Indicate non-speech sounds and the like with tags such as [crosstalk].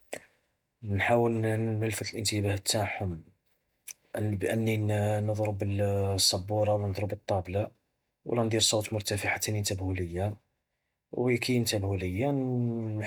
نحاول ن-نلفت الانتباهات نتاعهم، بأنني ن-نضرب [hesitation] الصبورة ونضرب الطابلة، ولا ندير صوت مرتفع حتان ينتبهوا ليا. وكي ينتبهوا ليا [hesitation]